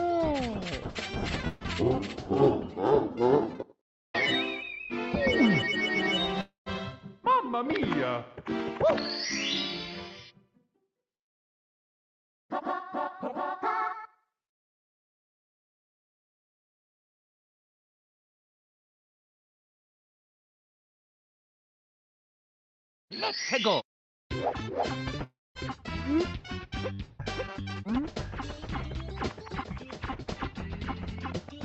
Mamma mia! Let's go!